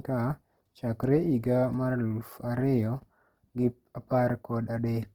ka chakre higa mar eluf ario gi apar gadek.